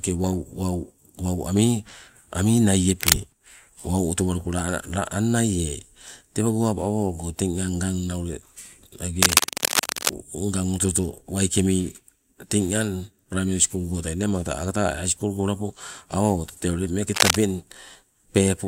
wau, wau ami, ami naiepe, wau otowaluko la la an naieai? Tewago awa owago teng ang nganna ule age ngang oto oto waikemali teng ang praimari skul goitai maka agata hai skul go labo, tee awa owatu tabeng, peepo